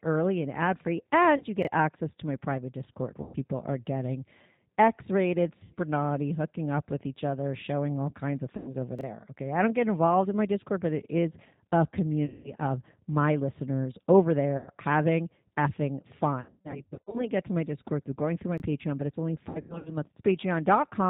early and ad-free. And you get access to my private Discord where people are getting X-rated, super naughty, hooking up with each other, showing all kinds of things over there. Okay, I don't get involved in my Discord, but it is a community of my listeners over there having effing fun. Now you could only get to my Discord through going through my Patreon, but it's only five dollars a month. It's patreon.com